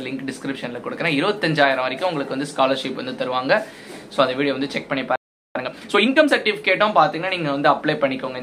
link டிஸ்கிரிப்ஷனில் கொடுக்குறேன் இருபத்தஞ்சாயிரம் வரைக்கும் உங்களுக்கு வந்து ஸ்காலர்ஷிப் வந்து தருவாங்க ஸோ அந்த வீடியோ வந்து செக் பண்ணி பாருங்கள் ஸோ இன்கம் சர்டிஃபிகேட்டும் பார்த்தீங்கன்னா நீங்கள் வந்து அப்ளை பண்ணிக்கோங்க